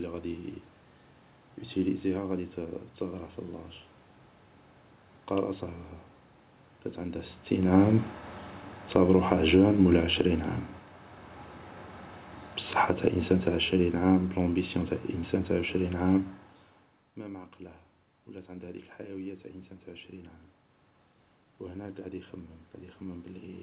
اللي غادي ياتيليزيها غادي تصغره في اللاج ، لقا راسه كانت عنده ستين عام صاب روحه جون مولا عشرين عام ، بالصحة تاع انسان تاع عشرين عام ، بلومبيسيون تاع واحد تاع عشرين عام, مام عقله ولات عنده هديك الحيوية تاع انسان تاع عشرين عام ، وهناك قعد يخمم ، قعد يخمم بلي